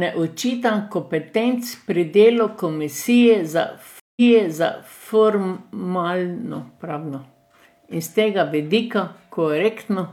ne očitam kompetenc pri delu komisije za formalnopravno in s tega vidika korektno